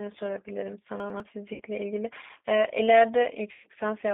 ne sorabilirim sana fizikle ilgili? E, ileride yüksek lisans